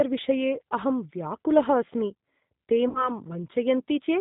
विषये अहं व्याकुलः अस्मि, ते वञ्चयन्ति चेत्?